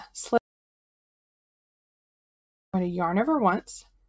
slip going to yarn over once,